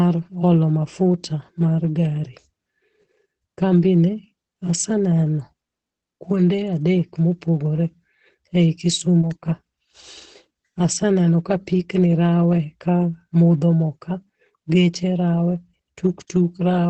mar olo mafuta mar gari, kambini aseneno kuonde adek mopogore ei Kisumo ka. Aseneno ka apikni rawe kamodho mo ka geche rawe, tuk tuk rawe.